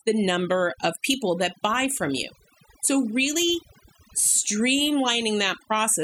the number of people that buy from you. So, really streamlining that process